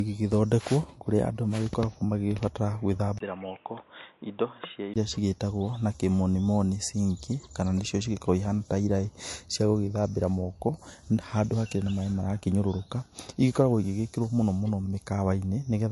igĩgĩthondekwo kũrĩa andũ magĩkoragwo magĩgĩbatara gwĩthambĩra moko, indo irĩa cigĩtagwo na kimoni moni sink kana nacio cikoragwo ihana ta iraĩ cia gũgĩthambĩra moko handũ hakĩrĩ na maĩ marakĩnyũrũrũka, ĩgĩkoragwo ĩgĩkĩrwo mũno mũno mĩkawa-inĩ, nĩgetha